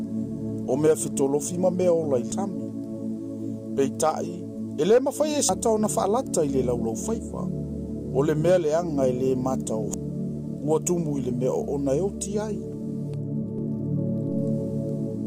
o mea fetolofi ma mea ola i le sami peitaʻi e lē mafai e tagata ona faalata i le laulau faiva o le mea leaga e lē mataofia ua tumu i le mea o e oti ai